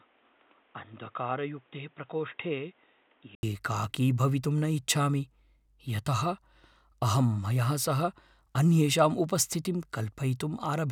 अन्धकारयुक्ते प्रकोष्ठे एकाकी भवितुम् न इच्छामि यतः अहं मया सह अन्येषाम् उपस्थितिं कल्पयितुं आरभे।